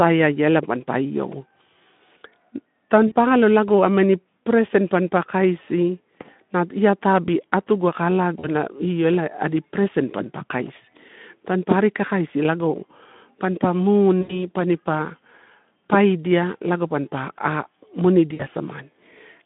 asaeai ela pampa ioua. Tampa aloa lago amani present panpa kaisi. Na tabi atugu wakala gona iola di present panpa kaisi. Tan pa ari kakaisi lago panpa muni panipa, paidia panpa a muni iasaman.